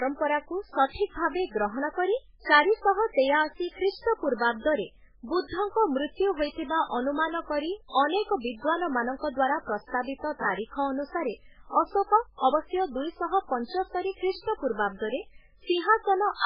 ପରମ୍ପରାକୁ ସଠିକ୍‌ ଭାବେ ଗ୍ରହଣ କରି ଚାରିଶହ ତେୟାଅଶୀ ଖ୍ରୀଷ୍ଟପୂର୍ବାବ୍ଦରେ ବୁଦ୍ଧଙ୍କ ମୃତ୍ୟୁ ହୋଇଥିବା ଅନୁମାନ କରି, ଅନେକ ବିଦ୍ୱାନମାନଙ୍କ ଦ୍ୱାରା ପ୍ରସ୍ତାବିତ ତାରିଖ ଅନୁସାରେ, ଅଶୋକ ଅବଶ୍ୟ ଦୁଇଶହ ପଞ୍ଚସ୍ତରି ଖ୍ରୀଷ୍ଟପୂର୍ବାବ୍ଦରେ ସିଂହାସନ